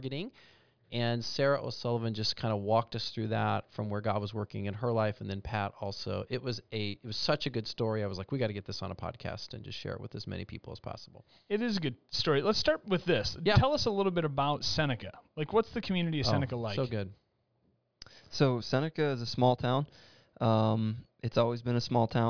And Sarah O'Sullivan just kind of walked us through that from where God was working in her life, and then Pat also. It was a it was such a good story. I was like, we got to get this on a podcast and just share it with as many people as possible. It is a good story. Let's start with this. Yeah. Tell us a little bit about Seneca. Like, what's the community of oh, Seneca oh, like? So good. So Seneca is a small town. Um, it's always been a small town,